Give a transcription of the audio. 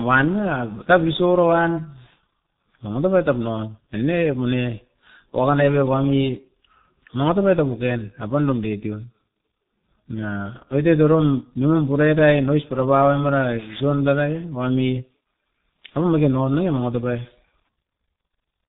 wan ne avat tapusioro wan, rangatap ai tap noan e ne omain e wakan noive wami mama top oi tapuken. Apandan diki teo nanga oit oit eraun nimunum purei orain ois pura paua merai isou andan nai wami apum makin avat noi ama top ai,